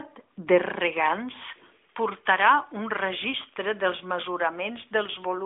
de regants portarà un registre dels mesuraments dels